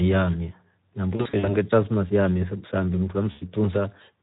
iamie na mburu singeshwa ngiteta ni lasma sia mie siambe mndu ulia engitunsa